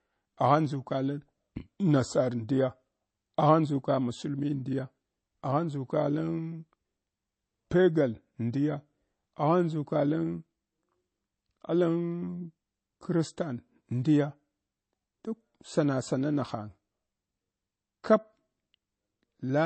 agha nduka lan nasar ndiya, agha ndguka masalmi ndiya agha ndʒukalan pegal ndiya, agha ndzukalan alan kristan ndiya duk sana sana nahang kap